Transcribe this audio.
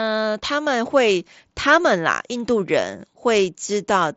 他们会。他们啦，印度人会知道